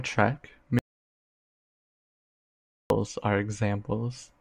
Trek", "Mission Untouchables" are examples.